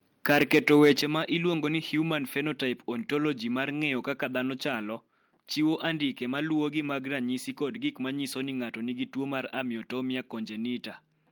Kar keto weche ma iluongo ni Human Phenotype Ontology mar ng�eyo kaka dhano chalo, chiwo andike ma luwogi mag ranyisi kod gik ma nyiso ni ng�ato nigi tuo mar Amyotonia congenita.